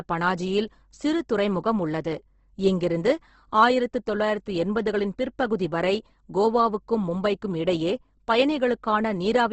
பனாஜியில் சிறு துறைமுகம் உள்ளது, இங்கிருந்து ஆயிரத்து தொள்ளாயிரத்து எண்பதுகளின் பிற்பகுதி வரை கோவாவுக்கும் மும்பைக்கும் இடையே பயணிகளுக்கான நீராவிப்